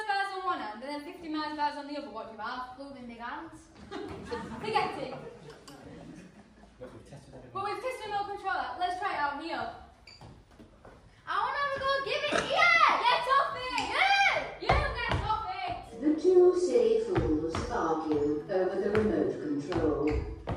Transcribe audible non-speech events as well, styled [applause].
ঠিক [laughs] আছে But we've tested the remote, we've tested the remote controller. Let's try it out here. I want to go give it. Yeah! Get off it! Yeah! You get off it! The two silly fools argue over the remote control.